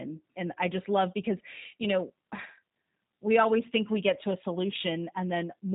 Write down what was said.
And I just love because, you know, we always think we get to a solution and then